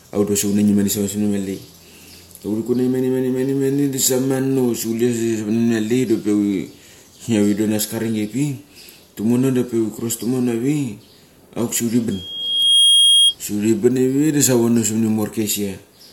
Auk diva asik hutngangi imane sama lei, huri kutna imane imane da sa mano sa kule lei kisnia hudonas karing giapichei tumonoda pe hiri kros tumono avichei auk sa huri ban. Sa huri bang avichei da savono mini morka sia.